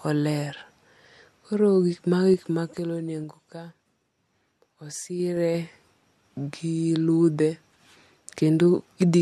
oler. Koro mago e gik makelo nengo ka. Osire gi ludhe kendo idhi